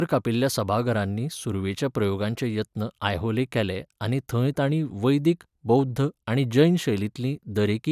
कापिल्ल्या सभाघरांनी सुरवेच्या प्रयोगांचे यत्न आयहोले केले आनी थंय तांणी वैदीक, बौध्द आनी जैन शैलींतलीं दरेकीं